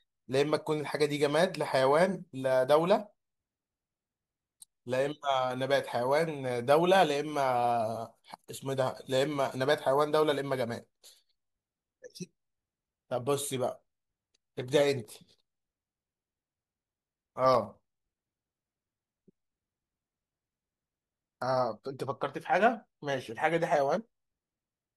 لا اما تكون الحاجه دي جماد لا حيوان لا دوله لا اما نبات حيوان دوله لا اما اسمه إيه ده لا اما نبات حيوان دوله لا اما جماد طب بصي بقى ابدأ انت اه آه، انت فكرت في حاجه ماشي الحاجه دي حيوان